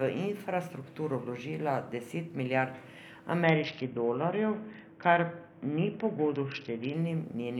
v infrastrukturo vložila deset milijard ameriških dolarjev, kar ni pogodu številnim njenim